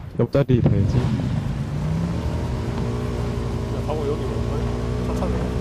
옆다리 돼지 바구 여기 왜 차차네